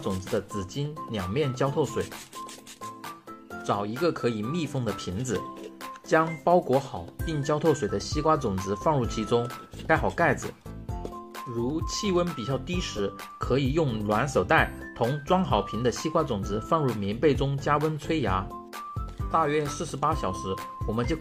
种子的纸巾两面浇透水。找一个可以密封的瓶子。将包裹好并浇透水的西瓜种子放入其中，盖好盖子。如气温比较低时，可以用暖手袋同装好瓶的西瓜种子放入棉被中加温催芽。大约四十八小时，我们就